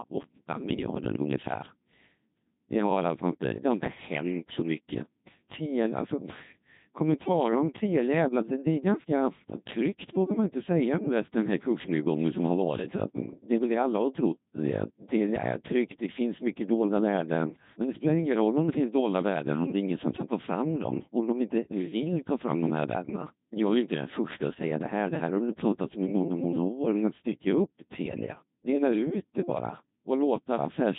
miljarder ungefär. Det har alltså inte, det har inte hänt så mycket. Tel, alltså, kommentarer om Telia är att det är ganska tryggt, vågar man inte säga nu efter den här kursnedgången som har varit. För att det är väl det alla har trott, att Telia är tryggt, det finns mycket dolda värden. Men det spelar ingen roll om det finns dolda värden om det är ingen som kan ta fram dem. Om de inte vill ta fram de här värdena. Jag är inte den första att säga det här. Det här har väl pratats om i många, många år. Men att stycka upp Telia, dela ut det bara och låta